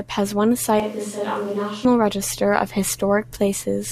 has one site listed on the National Register of Historic Places.